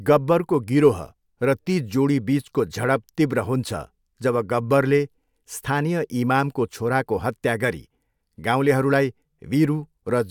गब्बरको गिरोह र ती जोडीबिचको झडप तीव्र हुन्छ जब गब्बरले स्थानीय इमामको छोराको हत्या गरी गाउँलेहरूलाई वीरु र